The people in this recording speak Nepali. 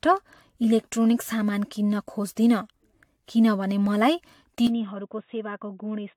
इलेक्ट्रोनिक्स सामान किन्न खोज्दिनँ किनभने मलाई तिनीहरूको सेवाको